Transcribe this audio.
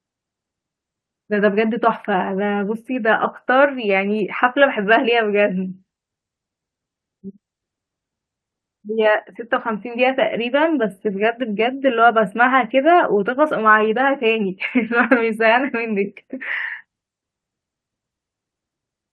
ده ده بجد تحفه ده بصي ده اكتر يعني حفله بحبها ليها بجد هي 56 دقيقة تقريبا بس بجد بجد اللي هو بسمعها كده وتخلص أقوم عيدها تاني اللي هو مش زهقانة منك